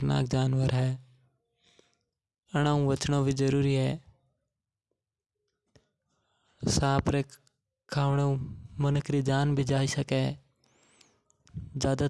माणक री जान भी जाई सके।